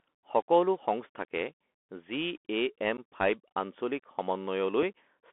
সকলো সংস্থাকে জিএএম ৫ আঞ্চলিক সমন্বয়লৈ